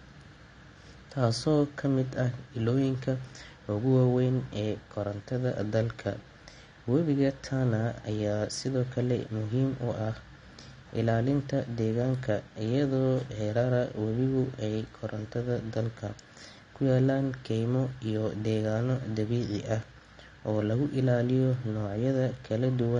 taasoo ka mid ah ilooyinka ugu waaweyn ee korontada dalka. Webiga Tana ayaa sidoo kale muhiim u ah ilaalinta deegaanka, iyadoo hareeraha webigu ay ku yaallaan keymo iyo deegaano dabiici ah oo lagu ilaaliyo noocyada kala duwan